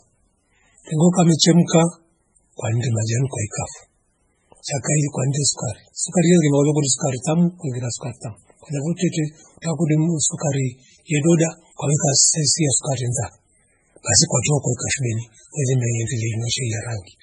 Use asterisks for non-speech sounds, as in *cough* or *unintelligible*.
mringoka mechemka kwande majani ukwaikafo cha kaili kwande sukari, sukari *unintelligible* sukari tamu kweringira sukari tamu kuli vu tete takund msukari yedoda kaweka siasie sukari nda basi kwatua kwaeka shubuli kweli mieyendili inyo shei ya rangi,